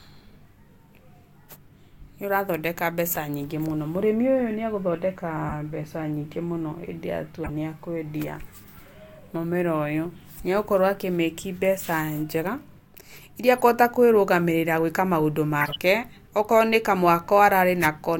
nĩ ũrathondeka mbeca nyingĩ mũno. Mũrĩmi ũyũ nĩ egũthondeka mbeca nyingĩ mũno hĩndĩ ĩrĩa atua nĩekũendia mũmera ũyũ. Nĩ egũkorwo akĩ make mbeca njega, iria ekũhota kũĩrugamĩrĩra gũĩka maũndũ make, okorwo nĩ kamwako ararĩ nako,